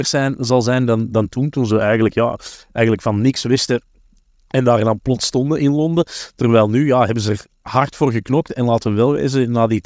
zijn, zal zijn dan, dan toen. Toen ze eigenlijk, ja, eigenlijk van niks wisten en daar dan plots stonden in Londen. Terwijl nu ja, hebben ze er hard voor geknokt. En laten we wel wezen, na die